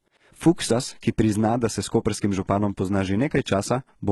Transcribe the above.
Fuksas, ki prizna, da se s koprskim županom pozna že nekaj časa, bo